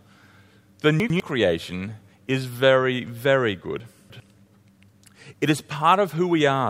the new creation is very, very good. It is part of who we are